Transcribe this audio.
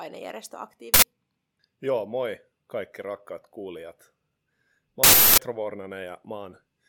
ainejärjestöaktiivi. Joo, moi kaikki rakkaat kuulijat. Mä oon Petro Vornanen ja mä oon